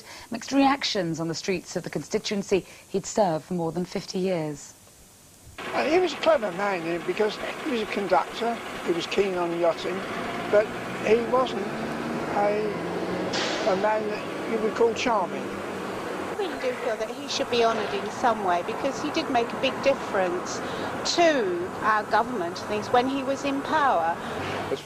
mixed reactions on the streets of the constituency he'd served for more than 50 years. Uh, he was a clever man because he was a conductor, he was keen on yachting, but he wasn't a, a man that you would call charming really do feel that he should be honoured in some way because he did make a big difference to our government things when he was in power. As